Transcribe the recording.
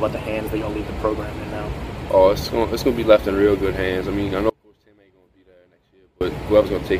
about the hands that you will leave the program in now? oh, it's gonna, it's gonna be left in real good hands. I mean, I know but whoever's gonna take